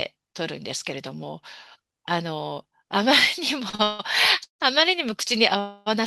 で取るんですけれども、あの、あまりにも あまりにも口に合わな